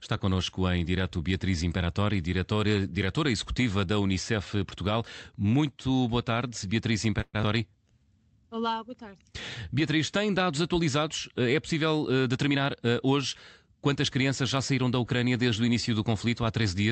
Está connosco em direto Beatriz Imperatori, diretora, diretora executiva da Unicef Portugal. Muito boa tarde, Beatriz Imperatori. Olá, boa tarde. Beatriz, tem dados atualizados? É possível eh, determinar eh, hoje quantas crianças já saíram da Ucrânia desde o início do conflito, há 13 dias?